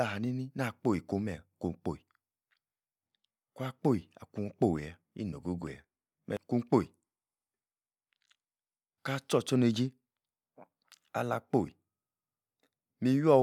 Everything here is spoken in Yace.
agaha-nini na-kpoi, kumeh kun-kpoi'' kuan-kpoi-akun-kpoi-yah, ino go-go yah, meh-kun-kpoi kah-tchor-tchor neijei alah kpoi, mi-your-orh,